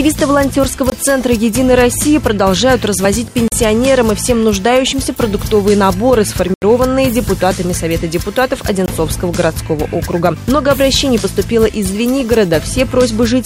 Активисты волонтерского центра «Единой России» продолжают развозить пенсионерам и всем нуждающимся продуктовые наборы, сформированные депутатами Совета депутатов Одинцовского городского округа. Много обращений поступило из Звенигорода. Все просьбы жителей